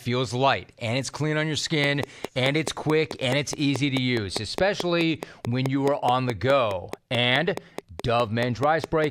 feels light and it's clean on your skin and it's quick and it's easy to use, especially when you are on the go. And Dove Men Dry Spray